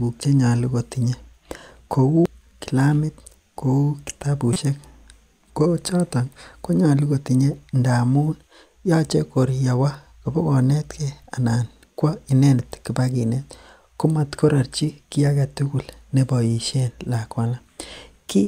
chenyolu kotinyei kou kilamit kou kitabushek ko choto konyolu kotinyei ndamun yochei koriyawo kobikonetkei anan kwo inendet kobakinet komatkororchi ki agetugul neboishen lakwanoto kit